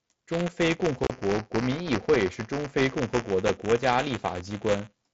中非共和国国民议会是中非共和国的国家立法机关。